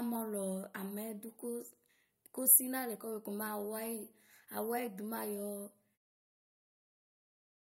mamɔlɔ amɛdʋ kosi nalɛ kɔbʋɛ komɛ awɩyɩ dʋ mayɔ ɛkʋ akɔdʋ gaze